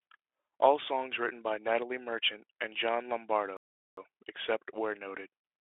All songs written by Natalie Merchant and John Lombardo, except where noted.